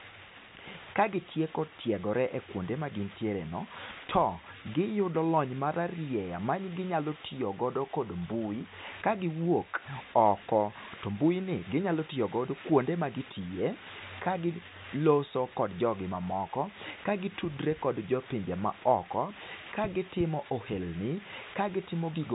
Kagitieko tiegore e kuonde magin tiereno, to giyudo lony mararieya maginyalo tiyo godo kod mbui. Kagiwuok oko to mbuini ginyalo tiyo godo kuonde ma gitiye, kagiloso kod jogi mamoko, kagitudre kod jopinje maoko, kagitimo ohelni ka gitimo gigo